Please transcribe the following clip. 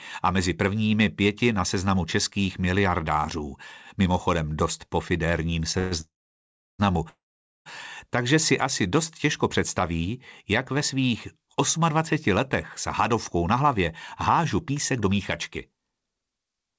a mezi prvními pěti na seznamu českých miliardářů. Mimochodem dost pofidérním seznamu. Takže si asi dost těžko představí, jak ve svých 28 letech s hadovkou na hlavě hážu písek do míchačky.